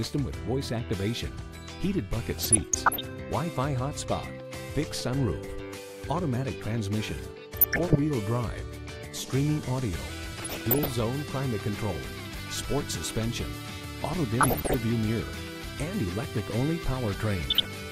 system with voice activation, heated bucket seats, Wi-Fi hotspot, fixed sunroof, automatic transmission, four-wheel drive, streaming audio, dual zone climate control, sport suspension, auto-dimming rearview mirror, and electric-only powertrain.